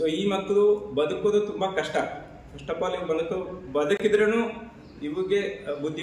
ಈ ಮಕ್ಕಳು ಬದುಕೋದು ತುಂಬ ಕಷ್ಟ ಫಸ್ಟ್ ಆಫ್ ಆಲ್ ಇವು ಬದುಕು ಬದುಕಿದ್ರೂ ಇವಿಗೆ ಬುದ್ಧಿ